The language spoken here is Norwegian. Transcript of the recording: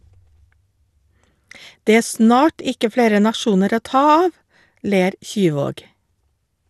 - Det er snart ikke flere nasjoner å ta av, ler Kyvåg.